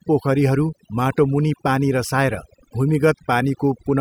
पोखरीहरू माटोमुनि पानी रसाएर भूमिगत पानीको